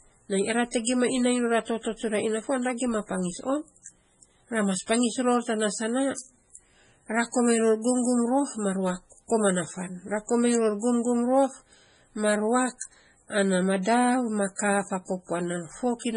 Nainy ara te gima iinain ror a toto tsura ina fuan, ra gima pangis on ra mas pangis ror tanasa, na ra komainy ror gumgum rof ma ruak koman na fan. Ra komainy ror gumgum rof ma ruak ana maolaav ma ka fa papuan fokinai